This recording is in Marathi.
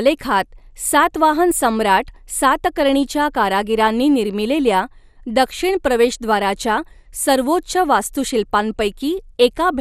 शिलालेखात सातवाहन सम्राट सातकर्णीच्या कारागिरांनी निर्मिलेल्या दक्षिण प्रवेशद्वाराच्या सर्वोच्च वास्तुशिल्पांपैकी एका